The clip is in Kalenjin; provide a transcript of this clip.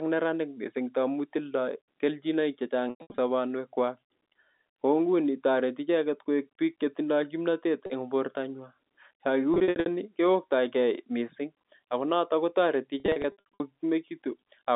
neranik mising tamun tindoi kelchinoik chechang en sponwek kwak kouni toreti icheget koik biik chetindoi kimnatet en bortanywan yokiurereni kioktokee mising ako notok kotoreti icheget kokimekitu ako